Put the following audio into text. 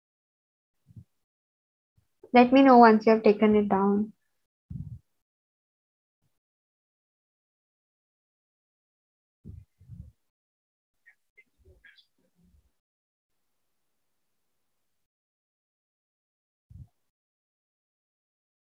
Let me know once you have taken it down.